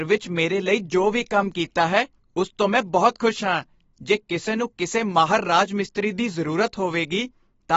ਵਿੱਚ ਮੇਰੇ ਲਈ ਜੋ ਵੀ ਕੰਮ ਕੀਤਾ ਹੈ, ਉਸ ਤੋਂ ਮੈਂ ਬਹੁਤ ਖੁਸ਼ ਹਾਂ। ਜੇ ਕਿਸੇ ਨੂੰ ਕਿਸੇ ਮਾਹਰ ਰਾਜ ਮਿਸਤਰੀ ਦੀ ਜ਼ਰੂਰਤ ਹੋਵੇਗੀ, ਤਾਂ